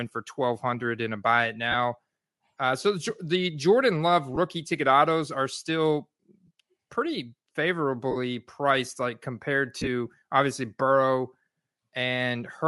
went for 1200 in a buy it now. Uh, so the, the Jordan Love rookie ticket autos are still pretty favorably priced, like compared to obviously Burrow and